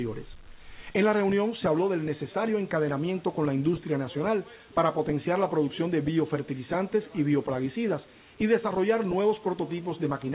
anteriores. En la reunión se habló del necesario encadenamiento con la industria nacional para potenciar la producción de biofertilizantes y bioplaguicidas y desarrollar nuevos prototipos de